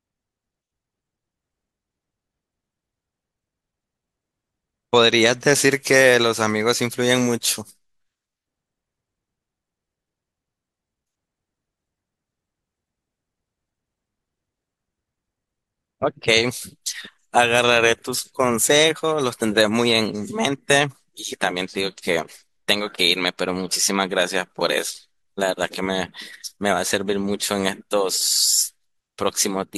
Podrías decir que los amigos influyen mucho. Ok, agarraré tus consejos, los tendré muy en mente y también te digo que tengo que irme, pero muchísimas gracias por eso. La verdad que me, me va a servir mucho en estos próximos